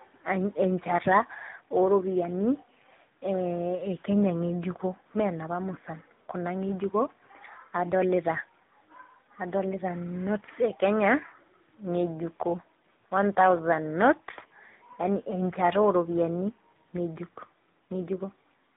Encheta oo iropiani e Kenya ng'ejuko. Mee inoopa musan, kuna ng'ejuko adolita. Adolita notes e Kenya ng'ejuko, one tjausand note yaani encheta oo iropiani ng'ejuko.